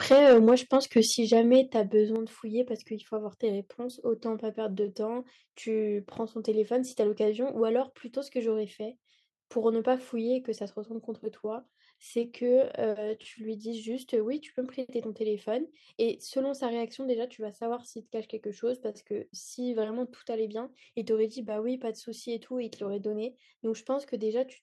Après, euh, moi, je pense que si jamais tu as besoin de fouiller parce qu'il faut avoir tes réponses, autant pas perdre de temps. Tu prends son téléphone si tu as l'occasion. Ou alors, plutôt, ce que j'aurais fait pour ne pas fouiller et que ça se retourne contre toi, c'est que euh, tu lui dis juste euh, oui, tu peux me prêter ton téléphone. Et selon sa réaction, déjà, tu vas savoir s'il te cache quelque chose parce que si vraiment tout allait bien, il t'aurait dit bah oui, pas de souci et tout, et il te l'aurait donné. Donc, je pense que déjà, tu